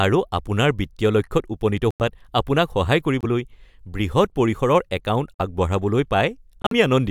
আৰু আপোনাৰ বিত্তীয় লক্ষ্যত উপনীত হোৱাত আপোনাক সহায় কৰিবলৈ বৃহৎ পৰিসৰৰ একাউণ্ট আগবঢ়াবলৈ পাই আমি আনন্দিত।